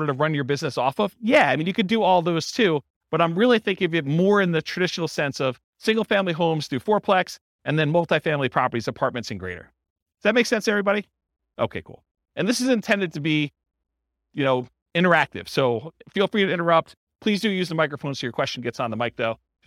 to run your business off of? Yeah, I mean you could do all those too, but I'm really thinking of it more in the traditional sense of single family homes through fourplex and then multifamily properties, apartments and greater. Does that make sense everybody? Okay, cool. And this is intended to be, you know, interactive. So feel free to interrupt. Please do use the microphone so your question gets on the mic, though.